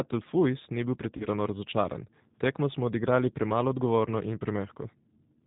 prijatelj Fujs ni bil pretirano razočaran: "Tekmo smo odigrali premalo odgovorno in premehko.